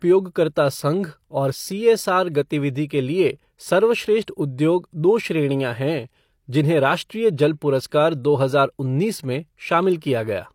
उपयोगकर्ता संघ और सीएसआर गतिविधि के लिए सर्वश्रेष्ठ उद्योग दो श्रेणियां हैं जिन्हें राष्ट्रीय जल पुरस्कार दो हजार उन्नीस में शामिल किया गया।